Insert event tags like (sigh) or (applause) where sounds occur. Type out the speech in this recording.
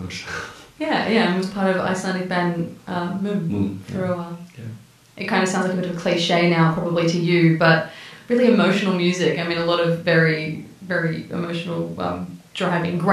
jams. (laughs) Yeah, yeah, and was part of Icelandic band uh, múm, for yeah. a while. Yeah. It kind of sounds like a bit of a cliche now, probably to you, but really emotional music. I mean, a lot of very, very emotional, um, driving,